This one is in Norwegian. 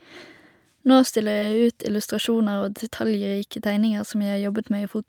Nå stiller jeg ut illustrasjoner og detaljrike tegninger som jeg har jobbet med i